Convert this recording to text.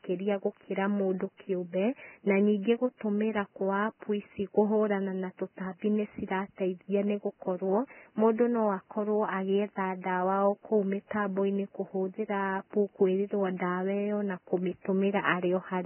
makĩria gũkĩra mũndũ kĩũmbe na ningĩ gũtũmĩra kwa app ici kũhurana na tũtambi nĩcirateithia nĩ gũkorwo, mũndũ noakorwo agĩetha ndawa okũu mitambo-inĩ kũhũthĩra app kwĩrĩrwo ndawa iyo na kũmĩtũmĩra arĩ harĩa